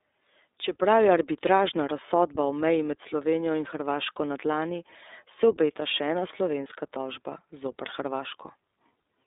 Čeprav je arbitražna razsodba o meji med Slovenijo in Hrvaško na dlani, se obeta še ena slovenska tožba zoper Hrvaško.